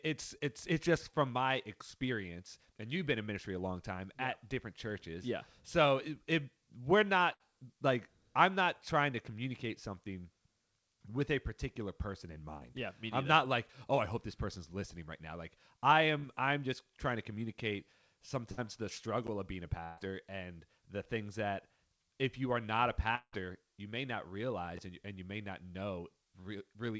it's it's it's just from my experience, and you've been in ministry a long time yeah. at different churches. Yeah. So it, it, we're not like I'm not trying to communicate something with a particular person in mind. Yeah, I'm not like, oh, I hope this person's listening right now. Like I am I'm just trying to communicate sometimes the struggle of being a pastor and the things that if you are not a pastor, you may not realize and you, and you may not know re- really